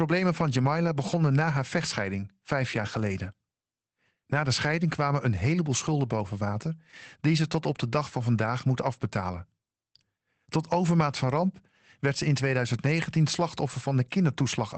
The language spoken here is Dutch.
problemen van Jamila begonnen na haar vechtscheiding, vijf jaar geleden. Na de scheiding kwamen een heleboel schulden boven water, die ze tot op de dag van vandaag moet afbetalen. Tot overmaat van ramp werd ze in 2019 slachtoffer van de kindertoeslagaffaire